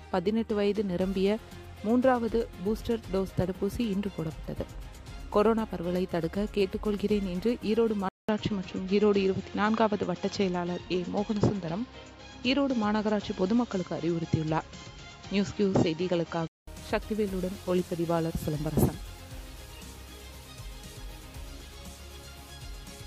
பதினெட்டு வயது நிரம்பிய மூன்றாவது பூஸ்டர் டோஸ் தடுப்பூசி இன்று போடப்பட்டது கொரோனா பரவலை தடுக்க கேட்டுக்கொள்கிறேன் என்று ஈரோடு மாநகராட்சி மற்றும் ஈரோடு இருபத்தி நான்காவது வட்டச் செயலாளர் ஏ மோகனசுந்தரம் ஈரோடு மாநகராட்சி பொதுமக்களுக்கு அறிவுறுத்தியுள்ளார் நியூஸ் கியூ செய்திகளுக்காக சக்திவேலுடன் ஒளிப்பதிவாளர் சிலம்பரசன்